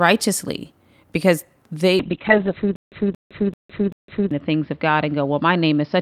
righteously because they because of who they the things of God and go, "Well, my name is such